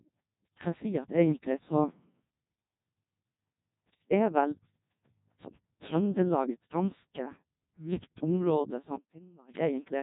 Hva jeg sier at egentlig så er vel sånn Trøndelag et ganske likt område som Finnmark, egentlig.